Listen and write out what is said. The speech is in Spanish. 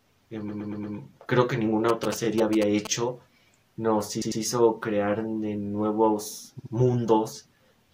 em, creo que ninguna otra serie había hecho. Nos hizo crear nuevos mundos